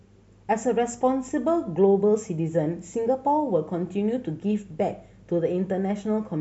as a responsible global citizen Singapore will continue to give back to the international